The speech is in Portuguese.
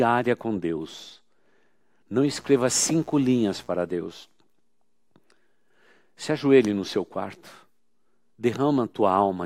diária com Deus. Não escreva cinco linhas para Deus. Se ajoelhe no seu quarto. Derrama tua alma